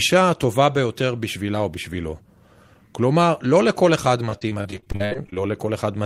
הטובה ביותר בשבילה או בשבילו. כלומר, לא לכל אחד מתאים הדיפ פליין, לא לכל אחד